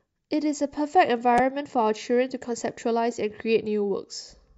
IT is A perfect environment for our children to conceptualise and create new works